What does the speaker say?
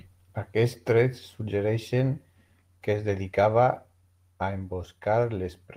Aquests trets suggereixen que es dedicava a emboscar les